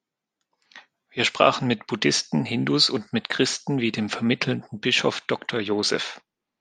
Wir sprachen mit Buddhisten, Hindus und mit Christen wie dem vermittelnden Bischof Doktor Joseph.